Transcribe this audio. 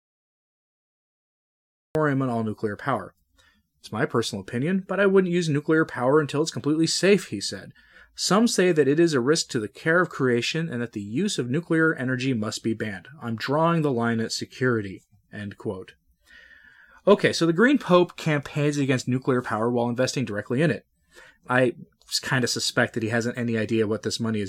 moratorium on all nuclear power. It's my personal opinion, but I wouldn't use nuclear power until it's completely safe, he said. Some say that it is a risk to the care of creation and that the use of nuclear energy must be banned. I'm drawing the line at security. End quote. Okay, so the Green Pope campaigns against nuclear power while investing directly in it. I kind of suspect that he hasn't any idea what this money is